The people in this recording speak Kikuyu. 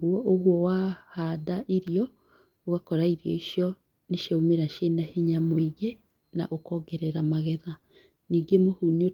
ũguo wahanda irio ũgakora irio icio nĩciaumĩra cire na hinya mũingĩ na ũkongerera magetha. Ningĩ mũhu